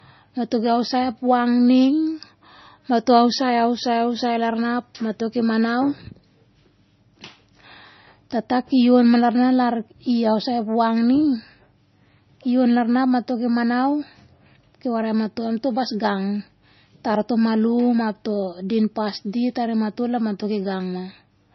mato ki ausai ep wang ning mato ausai ausai ausai larna ap mato ki manau, tata ki yon ma larna lar i ausai ep wang ning i yon larna ap mato ki manau ki warai matol amto bas gang tar to malum apto din pas dit arim matol ap mato ki gang ma